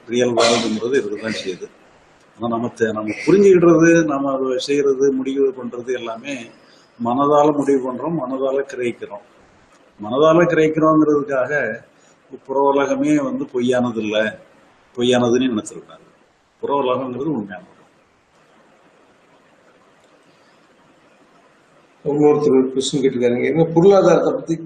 real வேர்ல்டுங்கிறது இருக்கத்தான் செய்யுது ஆனால் நம்ம தே நம்ம புரிஞ்சுக்கிடுறது நம்ம செய்யறது முடிவு பண்ணுறது எல்லாமே மனதால் முடிவு பண்ணுறோம் மனதால் கிரகிக்கிறோம் மனதால் கிரகிக்கிறோங்கிறதுக்காக புற உலகமே வந்து பொய்யானது இல்லை பொய்யானதுன்னு நினைச்சிருக்காங்க புற உலகங்கிறது உண்மையானது இன்னொருத்தர் கொஸ்டின் கேட்டிருக்காரு என்ன பொருளாதாரத்தை பத்தி